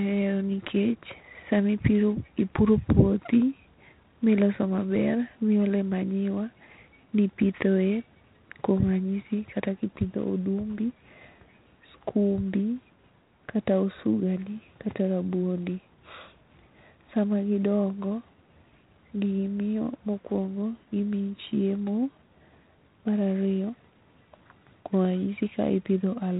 ahero nikech sama ipuro puothi miloso maber, miolo manyuwa mipitho e kuom ranyisi kata kipidho odumbi, skumbi kata osugani kata rabuondi, sama gidongo gimiyo mokuongo gimiyi chiemo, mar ariyo kuom ranyisi kipidho alot